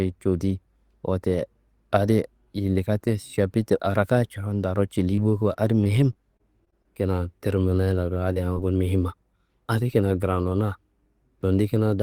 cowodi, wote adi yindi kate šapitir araka coron lawu culi bo ko. Adi muhim kina terminallaro adi angu mihimma adi kina kranona. Nondi kina